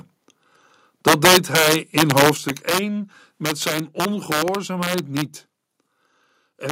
Dat deed hij in hoofdstuk 1 met zijn ongehoorzaamheid niet. Er